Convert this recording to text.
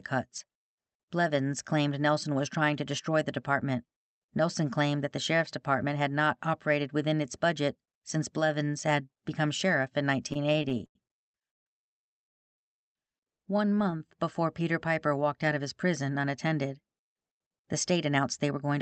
cuts. Blevins claimed Nelson was trying to destroy the department Nelson claimed that the sheriff's department had not operated within its budget since Blevins had become sheriff in 1980. One month before Peter Piper walked out of his prison unattended, the state announced they were going